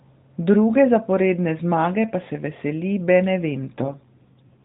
Druge zaporedne zmage pa se veseli Benevento.